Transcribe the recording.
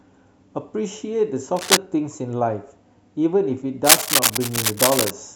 appreciate the softer things in life even if it does not bring in the dollars